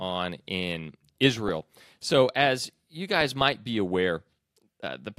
on in Israel. So, as you guys might be aware, uh, the